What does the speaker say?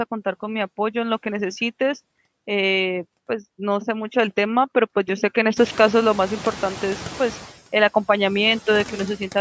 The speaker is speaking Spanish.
a contar con mi apoyo en lo que necesites. eh, pues no sé mucho del tema, pero pues yo sé que en estos casos lo más importante es pues el acompañamiento, de que uno se sienta